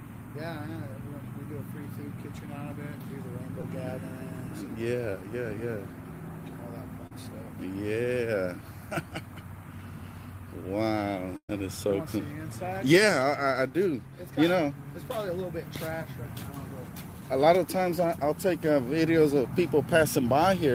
yeah, yeah, everyone, we do a free food kitchen out of it, do the rainbow gatherings. Yeah, yeah, yeah. All that fun stuff. Yeah. Wow, that is so cool. Yeah, I, I do. you know, of, it's probably a little bit trash right now. A lot of times I, will take uh, videos of people passing by here,